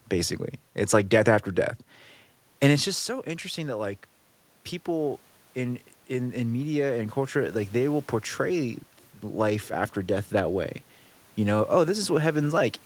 Basically, it's like death after death, and it's just so interesting that like people in in in media and culture like they will portray life after death that way you know, oh, this is what heaven's like.